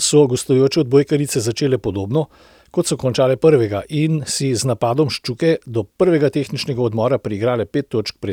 so gostujoče odbojkarice začele podobno, kot so končale prvega in si z napadom Ščuke do prvega tehničnega odmora priigrale pet točk